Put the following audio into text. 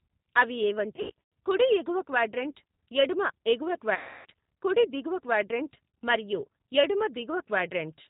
అవి ఏవంటే, కుడి ఎగువ క్వాడ్రంట్, ఎడమ ఎగువ క్వాడ్రంట్, కుడి దిగువ క్వాడ్రంట్ మరియు ఎడమ దిగువ క్వాడ్రంట్.